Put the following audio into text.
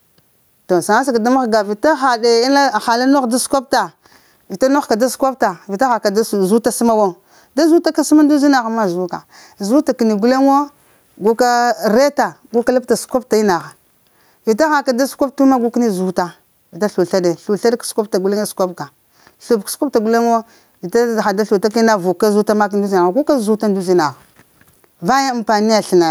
To saŋasa ka da mahga vita hahade ina haha la nogh da səkwapta vita nogh ka ina guka səkwapta, vita haka da zuta səma wo. Da zuta ka səma nda uzinagh ma zuka, zuta kəni guleŋ wo gu kaa reta, guka labta səkwapta ina gha. Vita haka da səkwaptu ma gu kəni zuta vita sluslaɗe sluslaɗ k'səkwapta guleŋe səkwapka slu ba k'səkwapta guleŋ wo da vita ha da sluta kina vuk ka zup makəni nda uzinagh wo gu kəni zute nda uzinah vaye ampani sləna